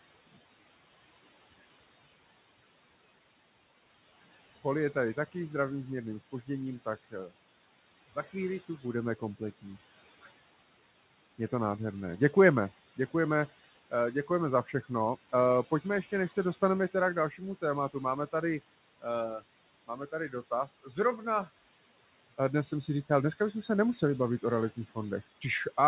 Poli je tady taky, zdravím s mírným spožděním, tak eh, za chvíli tu budeme kompletní. Je to nádherné. Děkujeme. Děkujeme, eh, děkujeme za všechno. Eh, pojďme ještě, než se dostaneme teda k dalšímu tématu. Máme tady, máme tady dotaz. Zrovna dnes jsem si říkal, dneska bychom se nemuseli bavit o realitních fondech. Tyš, a